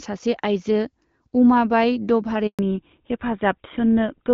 सासे आइजो, उमाबाइ द'भाड़ेनि हेफाजाब थिसन्नो